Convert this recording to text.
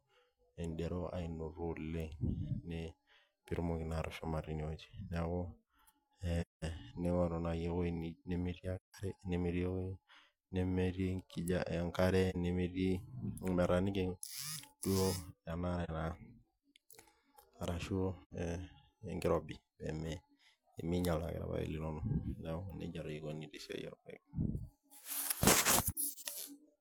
ewueji nelamita nkariak nimirobe sii peeminyal naa ake irpayek linonok